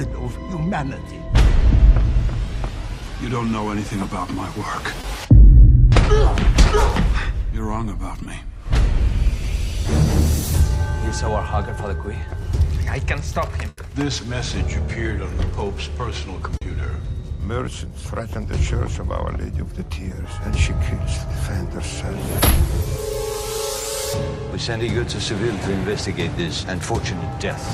of humanity. You don't know anything about my work. You're wrong about me. He's our Hagar Father Quart. I can stop him. This message appeared on the Pope's personal computer. Merchants threatened the Church of Our Lady of the Tears, and she kills them we sent a good to Seville to investigate this unfortunate death.